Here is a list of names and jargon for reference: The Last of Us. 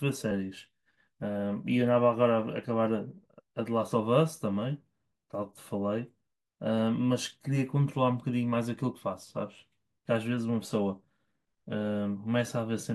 ver séries. Ah, e andava agora a acabar a, a The Last of Us também, tal que te falei. Ah, mas queria controlar um bocadinho mais aquilo que faço, sabes? Porque às vezes uma pessoa ah, começa a ver sem